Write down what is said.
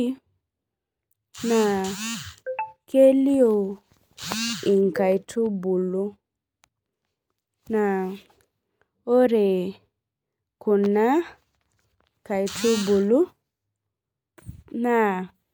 naa kelio enkaitubulu naa ore Kuna kaitubulu naa